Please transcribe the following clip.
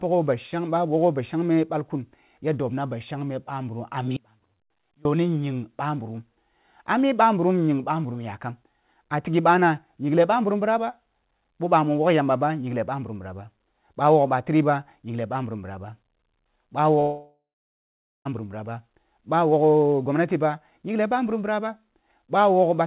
pagho ba’a wogho ba shangme b’alku ya dobna ba shangme ɓa nburam ah mi yohni nying ɓanburum amil ɓanburum yohn nying ɓanburum ami ɓa nburu yinf banburum yakam ah tigho ɓana jinglen ɓangurum bira bal ɓoa ɓah mil wog yamba ba nyinglo ɓanburum ɓira ba ɓa wog ba firi ba nyingle ɓanburum bira ba ɓa wog ɓanburum bira ba ba wogho gobnati ba nyingle ɓa ngurum bira ba ɓa wog ɓa